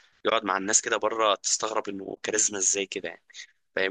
يقعد مع الناس كده بره تستغرب انه كاريزما ازاي كده يعني فاهمني